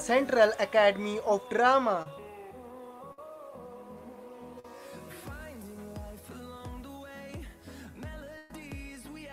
Central Academy of Drama.